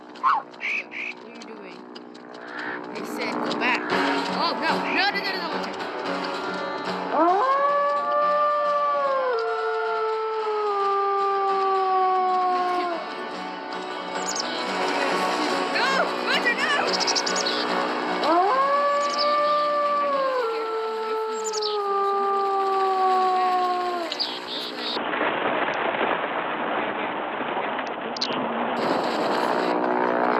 What are you doing? They said go back. Oh, no. No, no, no, no. no. Oh.